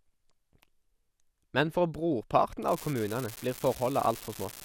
Men for brorparten av kommunane blir forholda altfor små.